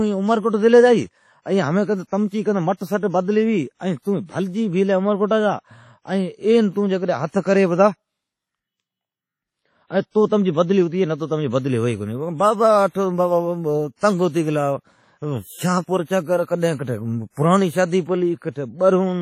عمرکوٹ ضلعی جا ھی ائین تمچی کین تہ مٹسٹ بدلی ھو سگھی، این تون ھتھ کری تو تمچی بدلی ھتی جائی نتو ھوی ئی کونی۔ بابا پریشان ھتی گلا کڈھن شاھپور چاکر، کڈھن پراڑین شادیپلی، کڈمنڈجمڑائو،